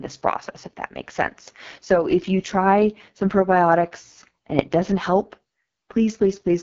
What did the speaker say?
this process, if that makes sense. So if you try some probiotics and it doesn't help, please, please, please